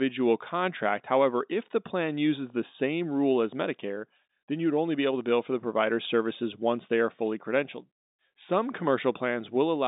individual contract. However, if the plan uses the same rule as Medicare, then you'd only be able to bill for the provider's services once they are fully credentialed. Some commercial plans will allow